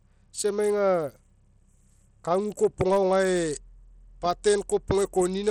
isa emai aga kagu kopoga aga gae button kopoga ekonina